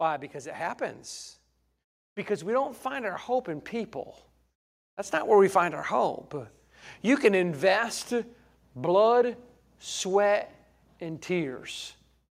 Why? Because it happens. Because we don't find our hope in people. That's not where we find our hope. You can invest blood, sweat, and tears,